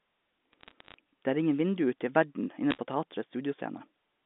Det er ingen vindu ut til verden inne på teatrets studioscene.